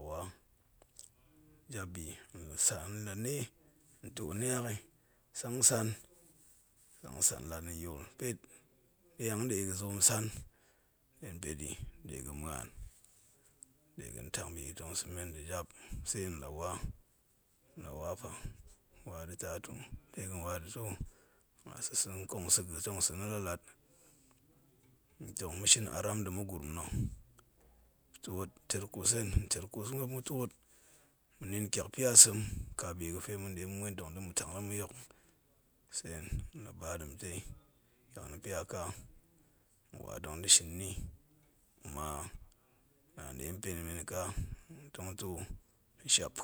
wa jap bi nsanni ntoo mak i, sang san, la sang san lat hen yol pet die hanggəde gə zoom nsan 2e hen peti de gəən muan degəən tang bi gə tong sə men cat sai hen lə wa hen lə wa pa, ba də tatong, hen la sə sə nkong sə gə tong sə nə, la sə sə la lat, mə tong mə shin ara'm ndə mə guram nə mətuot, ter kus hen, hen ter kus ni, mə ter mə tuot mə nəən tiakpia sem ka bi gə fe mə nde tong mə musa mə nde tong mə muen tong də mə tang mə yokni sen, nla ba demtei tiak nə pia ka nwa tong də shin ni, naan den pen men ni ka, kafin mə too hen shiap